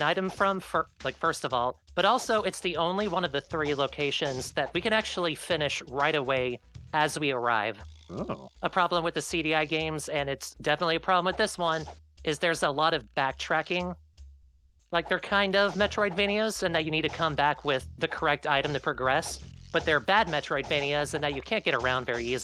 item from for like first of all, but also it's the only one of the three locations that we can actually finish right away as we arrive. Oh. A problem with the CDI games and it's definitely a problem with this one is there's a lot of backtracking. Like they're kind of Metroidvanias and that you need to come back with the correct item to progress but they're bad Metroidvanias and that you can't get around very